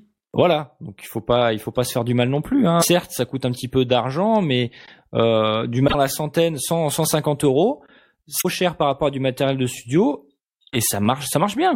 voilà donc il faut pas il faut pas se faire du mal non plus certes ça coûte un petit peu d'argent mais du la centaine 100 150 euros c'est cher par rapport à du matériel de studio et ça marche ça marche bien